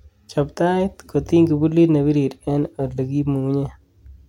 chob tait kotiny kibulit nebirir en olegimunyen